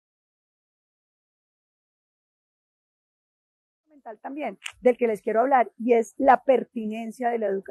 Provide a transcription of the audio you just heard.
objetivos de aprendizaje, pues no está haciendo nada con la educación. Hay un tema que es fundamental también, del que les quiero hablar, y es la pertinencia de la